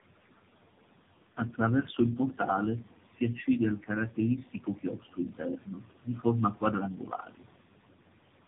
Attraverso il portale si accede al caratteristico chiostro interno di forma quadrangolare.